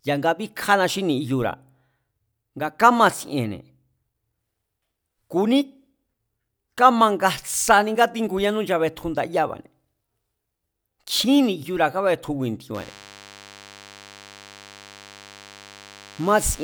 ya̱nga bíkjána xí niyura̱, nga kámatsi̱e̱nne̱ ku̱ ní kamangajtsani ngátíjngu yanú nchabetju ndayába̱ne̱, nkjín ni̱yura̱ kabetju kui ni̱tjinba̱ne̱, matsi̱e̱n